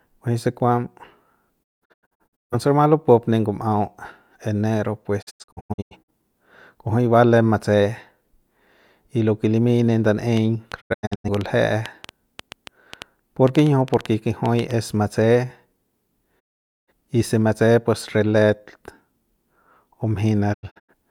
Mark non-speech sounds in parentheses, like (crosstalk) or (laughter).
kunji se kuam kuanse rama lupup ne ngum'au enero pues kujui (noise) kujui va lem matse y lo ke limy re ndanꞌeiñ ra'e ne ngulje'e ¿por kinjiu? Porke kujui es matse y se matse pus re let bunjey